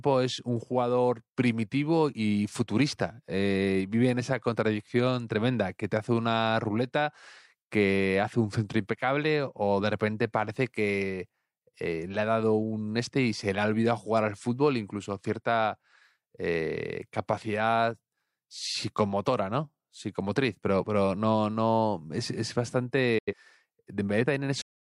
es un jugador primitivo y futurista. Eh, vive en esa contradicción tremenda, que te hace una ruleta, que hace un centro impecable o de repente parece que eh, le ha dado un este y se le ha olvidado jugar al fútbol, incluso cierta eh, capacidad psicomotora, ¿no? Psicomotriz, pero, pero no, no, es bastante Dembélé también en eso